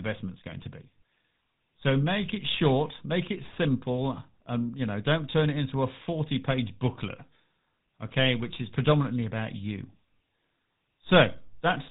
investment's going to be. So make it short, make it simple, and um, you know don't turn it into a 40 page booklet okay which is predominantly about you so that's